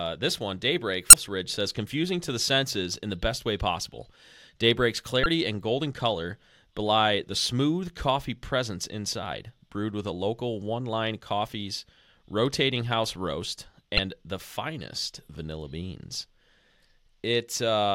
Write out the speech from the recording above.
this one, Daybreak Wolf's Ridge, says confusing to the senses in the best way possible. Daybreak's clarity and golden color belie the smooth coffee presence inside. Brewed with a local One Line Coffee's rotating house roast and the finest vanilla beans. It uh,